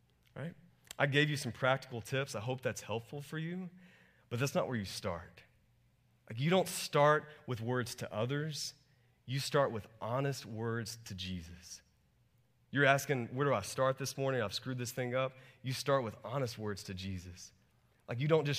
right? I gave you some practical tips. I hope that's helpful for you, but that's not where you start. Like, you don't start with words to others, you start with honest words to Jesus. You're asking, where do I start this morning? I've screwed this thing up. You start with honest words to Jesus. Like you don't just